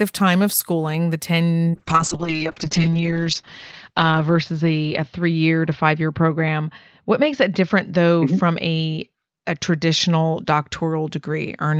of time of schooling, the 10, possibly up to 10 years uh, versus a, a three year to five year program. What makes it different, though, mm-hmm. from a, a traditional doctoral degree earning